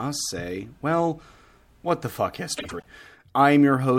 us say, well, what the fuck history. I am your host,